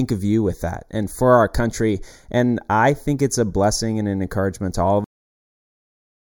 of you with that and for our country. And I think it's a blessing and an encouragement to all of